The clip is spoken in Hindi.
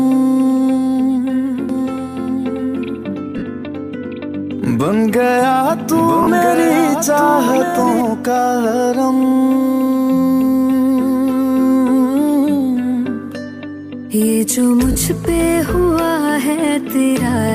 बन गया तू मेरी चाहतों का हरम ये जो मुझ पे हुआ है तेरा